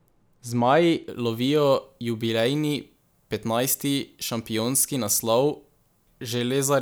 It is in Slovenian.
Zmaji lovijo jubilejni petnajsti šampionski naslov, železarji